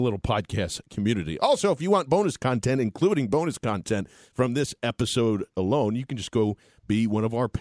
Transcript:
little podcast community. Also, if you want bonus content, including bonus content from this episode alone, you can just go be one of our